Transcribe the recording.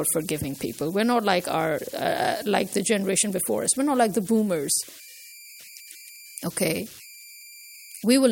forgiving people. We're not like our uh, like the generation before us. We're not like the boomers. Okay, we will